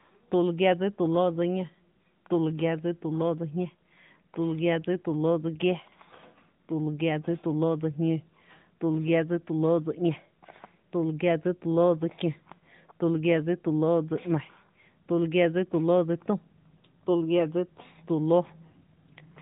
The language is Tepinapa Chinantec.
tü lu gia dsi tu lóó dsi ñó, tü lu gia dsi tu lóó dsi jñá, tü lu gia dsi tu lóó dsi giⱥⱥ, tü lu gia dsi tu lóó dsi jñóó, tü lu gia dsi tu lóó dsi ‘ña, tü lu gia dsi tu lóó dsi kió, tü lu gia dsi tu lóó dsi ‘ny, tü lu gia dsi tu lóó dsi tü, tü lu gia dsi tu lóó dsi